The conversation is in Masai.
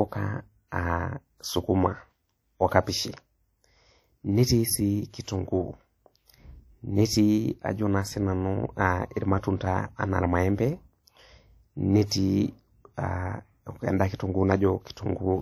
mpuka aw sukuma okapishi, netii si kitunguu ,netii sii ajo si sinanu irmatunda ana irmaembe ,netii aa enda kitunguu najo kitunguu